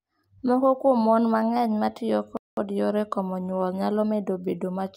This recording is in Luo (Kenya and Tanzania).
Moko kuom mon mang'eny ma tiyo kod yore komo nyuol nyalo medo bedo machwe